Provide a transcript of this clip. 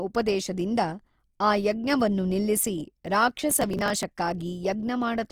ಉಪದೇಶದಿಂದ ಆ ಯಜ್ಞವನ್ನು ನಿಲ್ಲಿಸಿ ರಾಕ್ಷಸ ವಿನಾಶಕ್ಕಾಗಿ ಯಜ್ಞ